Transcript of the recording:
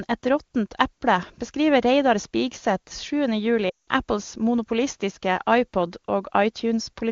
"Et råttent eple" beskriver Reidar Spigseth 7. juli Apples monopolistiske iPod- og iTunes-politikk.